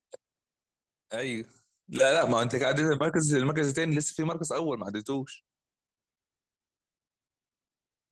ايوه لا لا ما انت عديت المركز المركز التاني لسه في مركز اول ما عديتوش